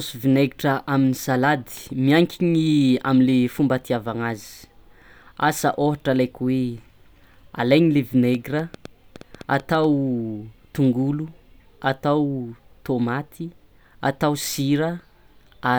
vinengitra amin'ny salady miankoiny amle fomba hitiavana azy, asa ôhatra alaiko hoe alainy le vinegra atao tongolo, atao tômaty atao sira